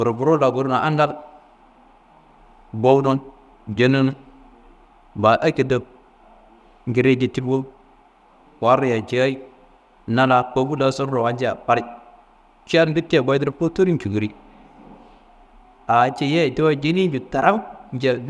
buruwu buruwu la gorno angal bowunun jenenu ma ekedo giriyi jetti bo, wariya cayiyi, na la kofu la sururo walca farca nduttiya fuwu todin cukuri aa ceyiya tiwa jeni nju taranca